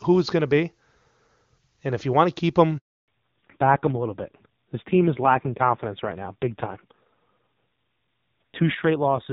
who's going to be. And if you want to keep him, back him a little bit. This team is lacking confidence right now, big time. Two straight losses,